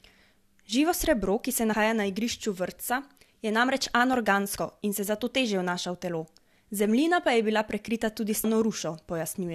Živo srebro, ki se nahaja na igrišču vrtca, je namreč anorgansko in se zato težje vnaša v telo, zemljina pa je bila prekrita tudi travno rušo, pojasnjujejo.